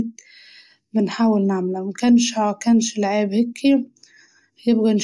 بحاول نعمله لو ماكنش هاك مكانش العيب هيكي يبقى